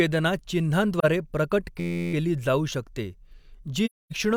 वेदना चिन्हांद्वारे प्रकट केली जाऊ शकते, जी तीक्ष्ण